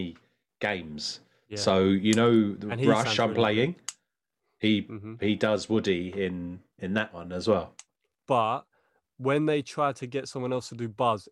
games. Yeah. So you know the And Rush I'm playing. He Mhm. he does Woody in in that one as well. But when they try to get someone else to do buzz,